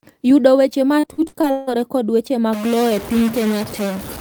yudo weche matut kaluwore kod weche mag lowo e piny Kenya tek